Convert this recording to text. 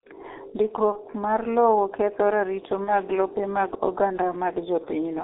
Ndikruok mar lowo ketho ratiro mag lope mag oganda ma jopinyno.